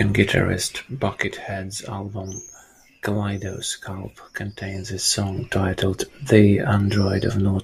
guitarist Buckethead's album "Kaleidoscalp" contains a song titled "The Android of